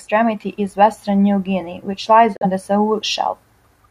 extremity is western New Guinea, which lies on the Sahul Shelf.